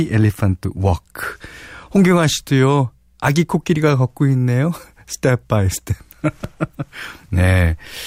엘리펀트 워크. 홍경아 씨도요. 아기 코끼리가 걷고 있네요. 스텝 바이 스텝. 네.